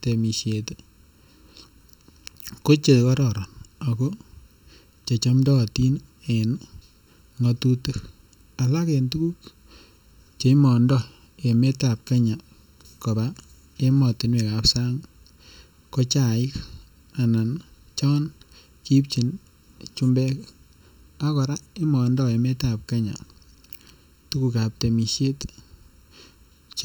temisiet ko chekororon ako che chomdootin en ngatutik alak eng tukuk cheimondo emet ap Kenya koba emotunwek ap sang ko chaik anan chon kiipchin chumbek akora imondoi emet ap Kenya tukuk ap temishet